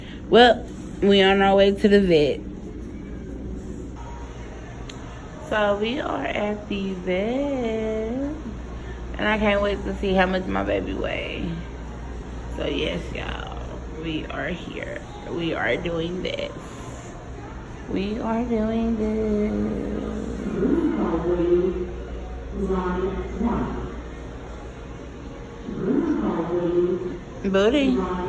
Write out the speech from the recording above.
Well, we on our way to the vet. So we are at the vet. And I can't wait to see how much my baby weighs. So yes, y'all, we are here. We are doing this. We are doing this. Buddy. you